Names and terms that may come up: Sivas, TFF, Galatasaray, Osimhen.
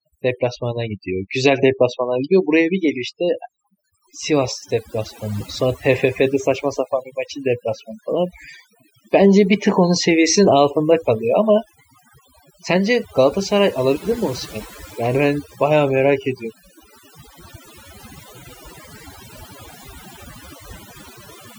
deplasmanına gidiyor. Güzel deplasmanlara gidiyor. Buraya bir geliyor işte Sivas deplasmanı. Sonra TFF'de saçma sapan bir maçın deplasmanı falan. Bence bir tık onun seviyesinin altında kalıyor ama Sence Galatasaray alabilir mi Osimhen'i? Yani ben bayağı merak ediyorum.